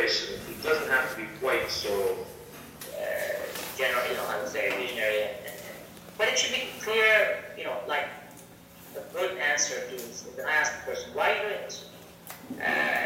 place. It doesn't have to be quite so uh, general, you know, I would say visionary, and, and, but it should be clear, you know, like a good answer to, I ask.